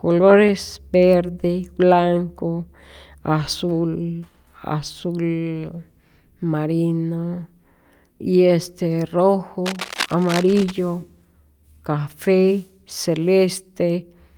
colores verde, blanco, azul, azul marino y este rojo, amarillo, café, celeste